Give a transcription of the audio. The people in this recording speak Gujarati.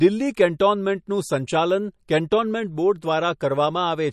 દિલ્હી કેન્ટોનમેન્ટનું સંચાલન કેન્ટોનમેન્ટ બોર્ડ દ્વારા કરવામાં આવે